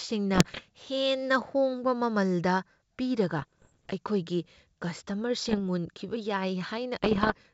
ꯍꯦꯟꯅ ꯍꯣꯡꯕ ꯃꯃꯜꯗ ꯄꯤꯔꯒ ꯑꯩꯈꯣꯏꯒꯤ ꯀꯁꯇꯃꯔꯁꯤꯡ ꯃꯨꯟꯈꯤꯕ ꯌꯥꯏ ꯍꯥꯏꯅ ꯑꯩꯍꯛ